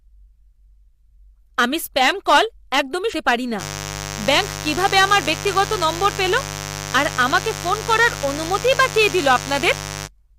আমি spam call একদম পারি না। ব্যাঙ্ক কীভাবে আমার ব্যক্তিগত নম্বর পেল আর আমাকে ফোন করার অনুমতিই বা কে দিল আপনাদের?